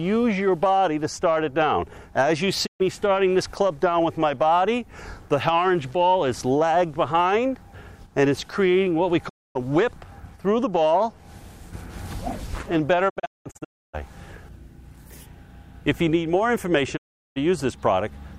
use your body to start it down. As you see me starting this club down with my body, the orange ball is lagged behind and it's creating what we call some whip through the ball and better balance this way. If you need more information use this product,